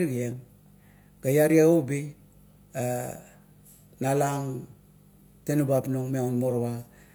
terigieng, ga iareo ubi, a nalang tenubap nung me aun morowa,